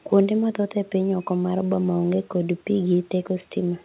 kuonde mathoth e piny oko mar boma onge kod pi gi teko sitima